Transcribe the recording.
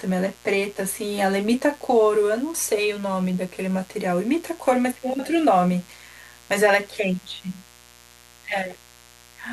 também, ela é preta, assim, ela imita couro. Eu não sei o nome daquele material. Imita couro, mas tem outro nome. Mas ela é quente. É.